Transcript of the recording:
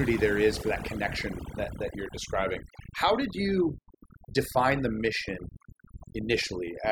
there is for that connection that that you're describing. How did you define the mission initially at,